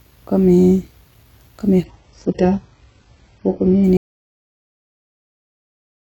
ũkamĩbuta gũkũ mĩena-inĩ